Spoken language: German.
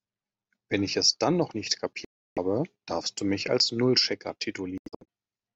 Wenn ich es dann noch nicht kapiert habe, darfst du mich als Nullchecker titulieren.